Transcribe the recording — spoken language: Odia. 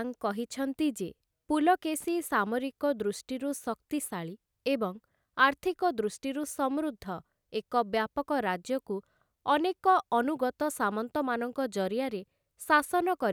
କହିଛନ୍ତି ଯେ, ପୁଲକେଶୀ ସାମରିକ ଦୃଷ୍ଟିରୁ ଶକ୍ତିଶାଳୀ ଏବଂ ଆର୍ଥିକ ଦୃଷ୍ଟିରୁ ସମୃଦ୍ଧ ଏକ ବ୍ୟାପକ ରାଜ୍ୟକୁ ଅନେକ ଅନୁଗତ ସାମନ୍ତମାନଙ୍କ ଜରିଆରେ ଶାସନ